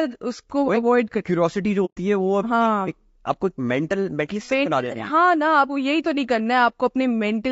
ना उसको अवॉइड कर क्यूरोसिटी जो होती है वो हाँ आपको एक मेंटल मेंटली सेफ बना देना हाँ ना आपको यही तो नहीं करना है आपको अपने मेंटल